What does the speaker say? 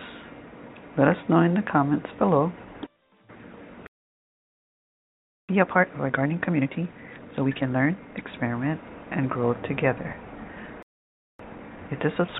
guess? Let us know in the comments below. Be a part of our gardening community so we can learn, experiment, and grow together. Hit the subscribe